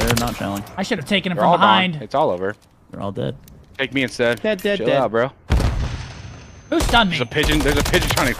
not channeling. I should have taken them from behind. Gone. It's all over. They're all dead. Take me instead. Dead, dead, Chill dead. out, bro. Who stunned me? There's a pigeon. There's a pigeon trying to